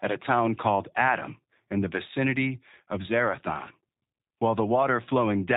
at a town called Adam, in the vicinity of Zarethan. While the water flowing